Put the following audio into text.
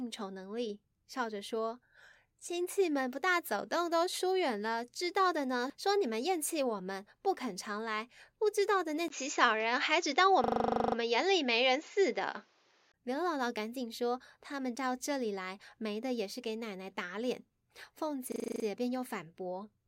酬能力，笑着说。亲戚们不大走动，都疏远了。知道的呢，说你们厌弃我们，不肯常来；不知道的那几小人，还只当我们眼里没人似的。刘姥姥赶紧说：“他们到这里来，没的也是给奶奶打脸。”凤姐便又反驳。